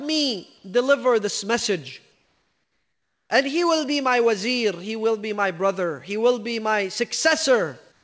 me deliver this message? And he will be my wazir, he will be my brother, he will be my successor.